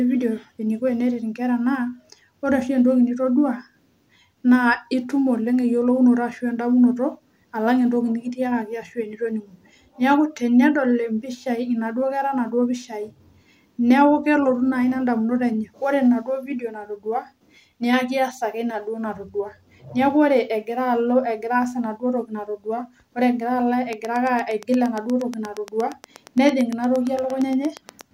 evidio eniko teneret inkera naa ore oshi entoki nitodua naa itum oleng eyiolounoto ashu endamunoto alang entoki nikitiakaki ashu enitoningo . Niaku tenedol impishai inaduo kera inaduo pishai neeku kelotu nai ina ndamunot enye, ore enaduo vidio natodua , niaku keas ake enaduo natodua , niaku ore egira alo egira as enaduo toki natodua, ore egira alo , egira ake aigil enaduo toki natodua nejing inatoki elukunya enye ,